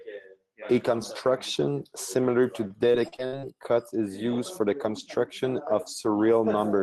A construction similar to Dedekind cuts is used for the construction of surreal numbers.